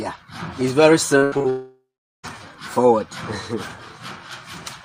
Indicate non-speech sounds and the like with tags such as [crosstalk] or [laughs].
yeah it's very simple straightforward [laughs]